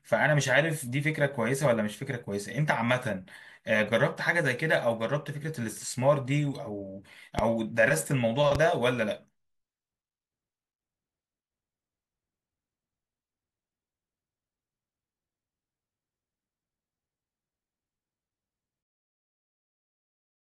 فانا مش عارف دي فكره كويسه ولا مش فكره كويسه انت عامه آه، جربت حاجة زي كده او جربت فكرة الاستثمار دي او او درست الموضوع ده ولا لا